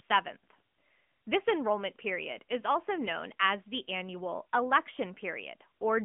7th. This enrollment period is also known as the annual election period, or